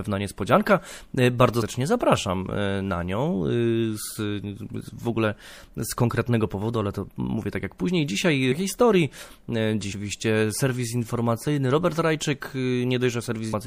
pewna niespodzianka. Bardzo serdecznie zapraszam na nią, z, w ogóle z konkretnego powodu, ale to mówię tak jak później. Dzisiaj historii, dzisiaj oczywiście serwis informacyjny Robert Rajczyk, nie dość, że serwis informacyjny,